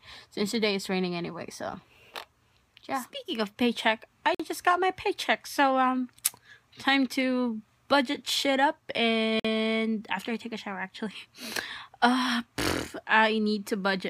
since today it's raining anyway. So yeah. Speaking of paycheck, I just got my paycheck, so um, time to budget shit up. And after I take a shower, actually, uh, pff, I need to budget